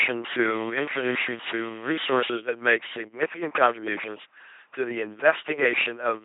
mission to introduce you to resources that make significant contributions to the investigation of